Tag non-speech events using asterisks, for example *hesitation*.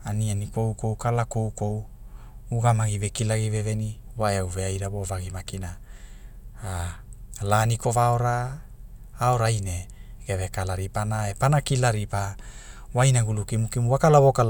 Aniani kou kala koukou, ugamagi vekilagi veveni, wa e au veaira wo vagi makina, *hesitation* lani kovaora, aorai ne, ge ve kala ripana e pana kala ripa, wa inagulu kimukimu wa kalawokalawo